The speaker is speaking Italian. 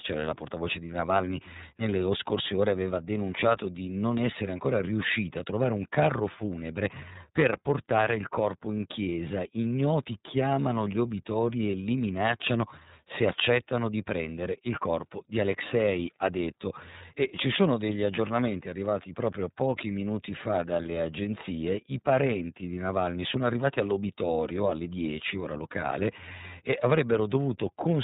La portavoce di Navalny nelle scorse ore aveva denunciato di non essere ancora riuscita a trovare un carro funebre per portare il corpo in chiesa. Ignoti chiamano gli obitori e li minacciano se accettano di prendere il corpo di Alexei, ha detto. E ci sono degli aggiornamenti arrivati proprio pochi minuti fa dalle agenzie. I parenti di Navalny sono arrivati all'obitorio alle 10 ora locale e avrebbero dovuto